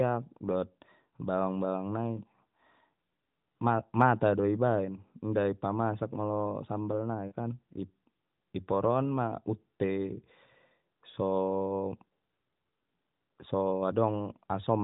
dot bawang bawang nai ma-mata do ibaen inda i pamasak molo sambal naikan i iporo on ma utte so so adong asom